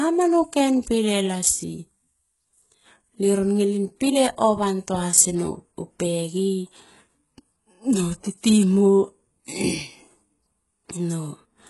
mamanu ken pile lasi. Liron ngilin pile ovantoa hasinu pegi no u titi mou. no